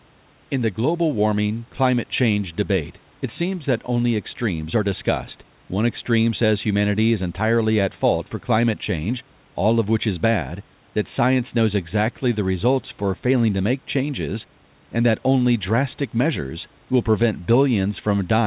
In the global warming, climate change debate, it seems that only extremes are discussed. One extreme says humanity is entirely at fault for climate change, all of which is bad, that science knows exactly the results for failing to make changes and that only drastic measures will prevent billions from